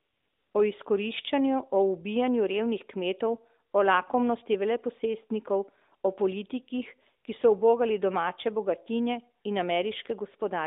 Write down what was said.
O izkoriščanju, o ubijanju revnih kmetov, o lakomnosti veleposestnikov, o politikih, ki so ubogali domače bogatine in ameriške gospodarje.